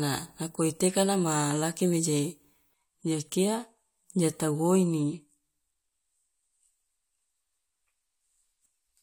nako i tekana ma lakeme je je o kia ja tagoini.